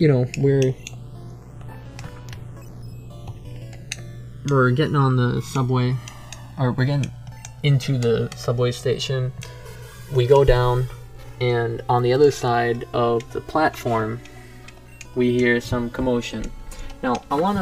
you know we're we're getting on the subway, or we're getting into the subway station. We go down, and on the other side of the platform, we hear some commotion. Now, I want